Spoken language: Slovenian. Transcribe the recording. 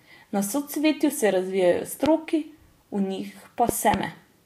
Na socvetju se razvijejo stroki, v njih pa seme.